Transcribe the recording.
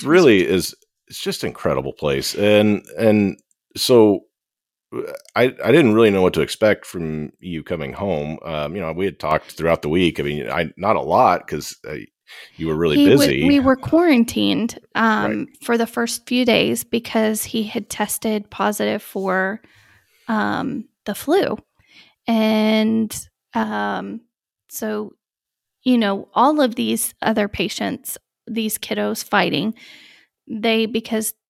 really is it's just incredible place, and and so uh, I I didn't really know what to expect from you coming home. Um, you know, we had talked throughout the week. I mean, I not a lot because uh, you were really he busy. W- we were quarantined um, right. for the first few days because he had tested positive for um, the flu, and um, so you know all of these other patients, these kiddos fighting they because